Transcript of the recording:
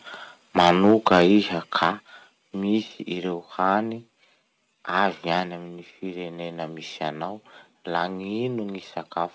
manoka iha ka misy ireo hany avy any amy ny firenena misy anao la gn'ino gny sakafo